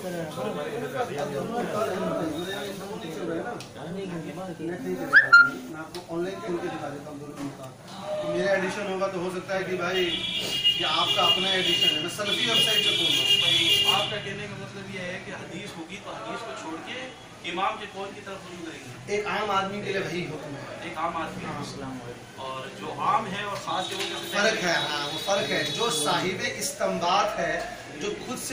on line کھیل کے دکھا دیتا ہوں دونوں کا میرا ایڈیشن ہوگا تو ہو سکتا ہے کہ بھائی یہ آپ کا اپنا ایڈیشن ہے میں سلفی ویب سائٹ پہ بول رہا ہوں آپ کا کہنے کا مطلب یہ ہے کہ حدیث ہوگی تو حدیث کو چھوڑ کے امام کے قول کی طرف رجوع کریں گے ایک عام آدمی کے لیے وہی حکم ہے ایک عام آدمی ہاں، السلام علیکم اور جو عام ہے اور خاص ہے وہ فرق ہے ہاں وہ فرق ہے جو صاحب استمباد ہے جو خود سے